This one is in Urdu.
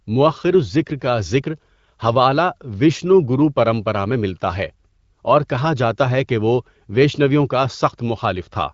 مؤخر الذکر کا ذکرحوالہ ویشنو گروپرمپرا میں ملتا ہے اور کہا جاتا ہے کہ وہ ویشنویوں کا سخت مخالف تھا۔